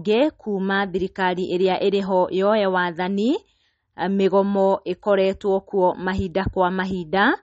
ũngĩ kuuma thirikari ĩrĩa ĩrĩho yoe wathani, mĩgomo ĩkoretwo kuo mahinda kwa mahinda,